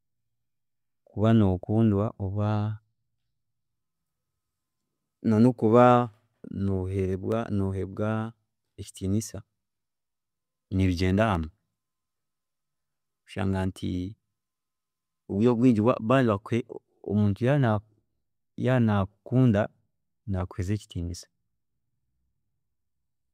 kuba nokundwa oba na nokuba nohebwa nohebwa ekitiinisa nibigyenda hamwe, kushanga nti obwiire obwingi omuntu yaaba nakukunda nakuheereza ekitiinisa,